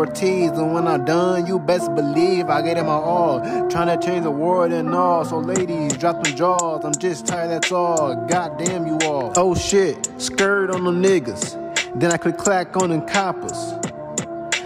Ortiz, and when I'm done, you best believe I gave it my all. Trying to change the world and all, so ladies, drop them jaws. I'm just tired, that's all. Goddamn you all. Oh shit, skirt on them niggas. Then I click clack on them coppers.